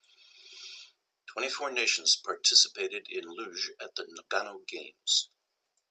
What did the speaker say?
Twenty-four nations participated in Luge at the Nagano Games.